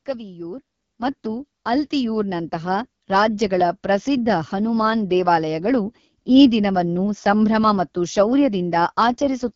ತ್ರಿಕ್ಕವಿಯೂರ್ ಮತ್ತು ಅಲ್ತಿಯೂರ್‌ ನಂತಹ ರಾಜ್ಯಗಳ ಪ್ರಸಿದ್ಧ ಹನುಮಾನ್ ದೇವಾಲಯಗಳು ಈ ದಿನವನ್ನು ಸಂಭ್ರಮ ಮತ್ತು ಶೌರ್ಯದಿಂದ ಆಚರಿಸುತ್ತವೆ.